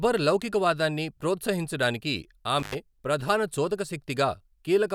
అక్బర్ లౌకికవాదాన్ని ప్రోత్సహించడానికి ప్రధాన చోదక శక్తిగా, కీలక